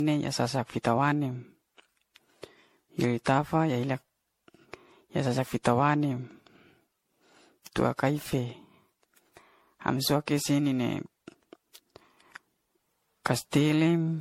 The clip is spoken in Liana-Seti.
wane sefa ita wanem yoi, tafa yailak ya yasa fita wanem tua kaife am soko sei'nime kaste lem